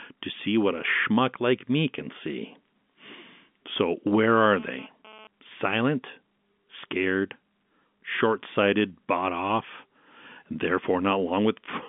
to see what a schmuck like me can see. So, where are they? Silent, scared, short sighted, bought off, and therefore not long with,